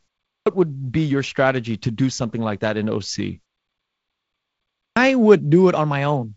what would be your strategy to do something like that in OC? I would do it on my own.